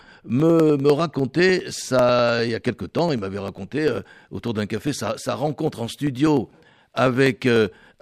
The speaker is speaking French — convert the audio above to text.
me, me racontait ça il y a quelques temps, il m'avait raconté autour d'un café sa, sa, rencontre en studio avec,